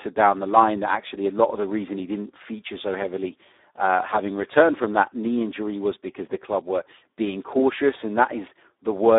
down the line that actually a lot of the reason he didn't feature so heavily uh, having returned from that knee injury was because the club were being cautious, and that is the words